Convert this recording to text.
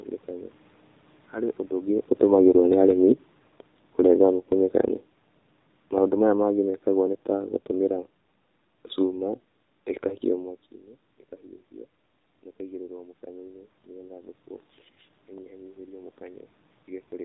mĩkanye. Harĩ ũndũ ũngĩ ũtũmagĩrwo nĩ arĩmi kũrenga ngũkũ mĩkanye, maũndũ maya mangĩ mekagwo nĩ ta gũtũmĩra cuma, ĩgaikio mwaki-inĩ, ĩkahiũhio na ĩkaigĩrĩrwo mũkanye-inĩ nĩgetha ngũkũ ĩnyihanyihĩrio mũkanye ĩtige kũrĩa